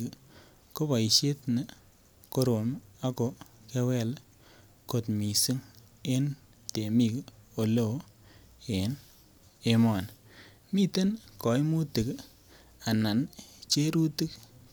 ko boishen be korom ako kewel kot missing en temik ole oo en emoni. Miten koimut anan cherutik